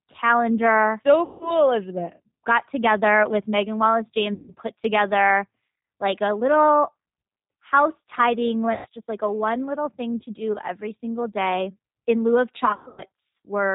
calendar. So cool, Elizabeth got together with Megan Wallace James put together like a little house tidying list, just like a one little thing to do every single day. In lieu of chocolates, we're